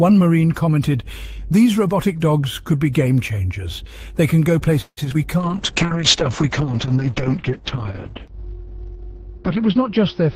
One Marine commented, These robotic dogs could be game changers. They can go places we can't, carry stuff we can't, and they don't get tired. But it was not just their